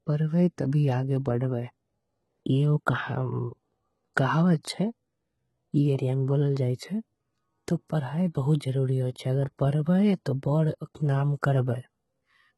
पढ़बे त। आगे बढ़बे ये कहावत बोले जाई छे पढ़बे त। नाम करबे